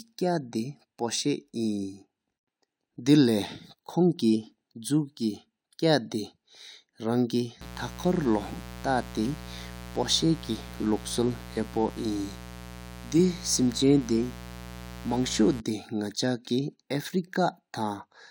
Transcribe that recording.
དེ་སེམས་ཅན་ནི་ཝའི་དེ་ལེ་ལེགས་འཚངས་ཚེལ་ཡོག་ཁ་ཕ་སེ་ལག་པ་ཚེར་དོ་ཟངས་ཚུལ་བ་རྩེ་འགྲམ་མཁས་མང་དང་ལོ་སོ་གསུང་རོ་ཞེ་ཨིན།